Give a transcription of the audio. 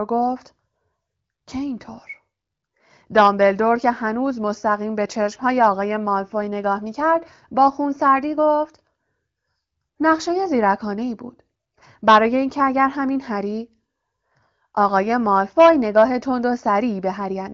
گفت که اینطور دامبلدور که هنوز مستقیم به چشمهای آقای مالفوی نگاه میکرد با خونسردی گفت نقشه زیرکانه ای بود برای اینکه اگر همین هری آقای مالفوی نگاه تند و سریعی به هری